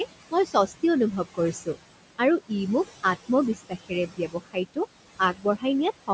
মই স্বস্তি অনুভৱ কৰিছোঁ আৰু ই মোক আত্মবিশ্বাসেৰে ব্যৱসায়টো আগবঢ়াই নিয়াত